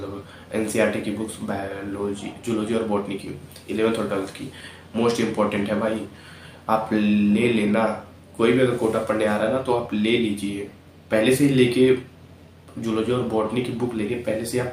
मतलब N e की books biology zoology और बॉटनी की इलेवेंथ और ट्वेल्थ की मोस्ट इम्पॉर्टेंट है भाई आप ले लेना कोई भी अगर कोटा पढ़ने आ रहा है ना तो आप ले लीजिए पहले से ही लेके जूलॉजी और बॉटनी की बुक लेके पहले से आप